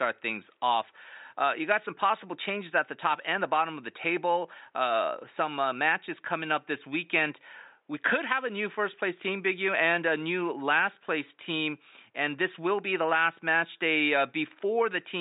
start things off. Uh, you got some possible changes at the top and the bottom of the table. Uh, some uh, matches coming up this weekend. We could have a new first place team, Big U, and a new last place team. And this will be the last match day uh, before the teams